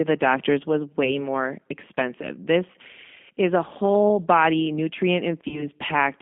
the doctors was way more expensive. This is a whole body nutrient infused packed